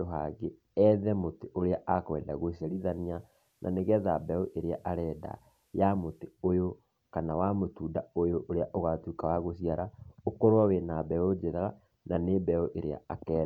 hangĩ e mũtĩ ũrĩa akwenda gũciarithania na nĩgetha mbeũ ĩrĩa arenda ya mũtĩ ũyũ kana ya mũtũnda ũyũ ũrĩa ũgatwĩka wa gũciara ũkorwo wĩna mbeũ njega na nĩ mbeũ ĩrĩa akenda